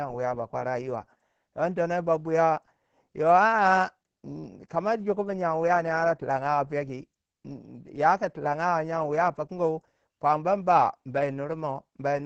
wuya bakwara yiwa. don tonoba babuya yo aa kama jokugubu nyen wiyau ne ar ba tilanga piyau ki? ya ku tilangwa nyen wiyau pukungu, pwam bna ba bai yi nurmo. bai